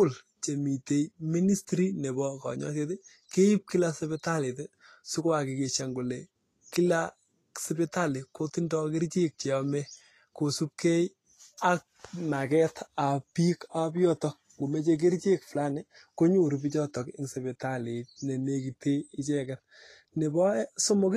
chemii ministrii notok kobaa sipitalishek nebo somong